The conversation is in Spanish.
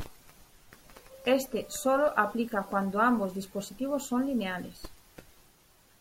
Este sólo aplica cuando ambos dispositivos son lineales.